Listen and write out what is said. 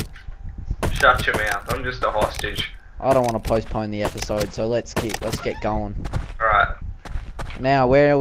shut your mouth. I'm just a hostage. I don't want to postpone the episode, so let's keep let's get going. All right. Now, where are